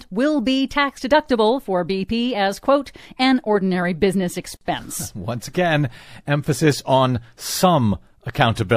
will be tax deductible for BP as, quote, an ordinary business expense. Once again, emphasis on some accountability.